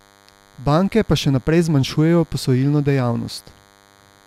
Banke pa še naprej zmanjšujejo posojilno dejavnost.